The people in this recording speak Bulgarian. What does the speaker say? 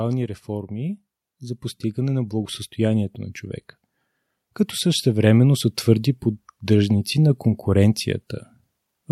реформи за постигане на благосъстоянието на човека – като същевременно са твърди поддръжници на конкуренцията